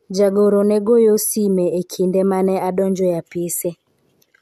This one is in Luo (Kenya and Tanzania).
jagoro ne goyo sime e kinde mane adonjo e apise